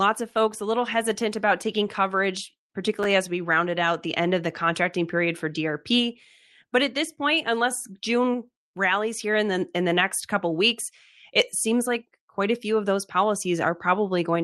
lots of folks a little hesitant about taking coverage, particularly as we rounded out the end of the contracting period for DRP. But at this point, unless June rallies here in the in the next couple weeks, it seems like quite a few of those policies are probably going